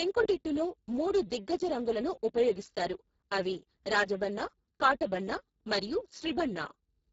తెంకుతిట్టులో, మూడు దిగ్గజ రంగులను ఉపయోగిస్తారు, అవి రాజబన్నా, కాటబన్నా మరియు స్ట్రిబన్నా.